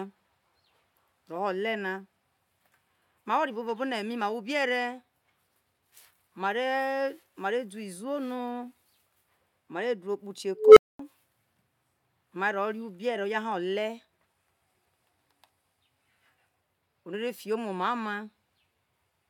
wo no ole na ma wo ore bou bu vo obone mina ma wo ubi ere mare mare du iziowo no mare du okpun tie maro re ubi ere hayo ha ole ore no ore flo mu omai oma